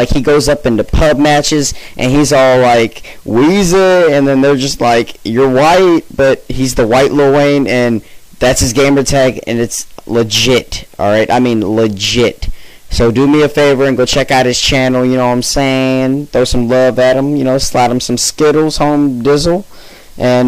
he goes up into pub matches and he's all like Weezer, and then they're just like, "You're white," but he's the white Lil Wayne, and that's his gamer tag, and it's legit. All right, I mean legit. So do me a favor and go check out his channel. You know what I'm saying? Throw some love at him. You know, slide him some skittles, home dizzle. And